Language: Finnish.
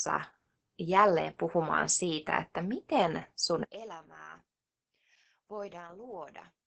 jälleen puhumaan siitä, että miten sun elämää voidaan luoda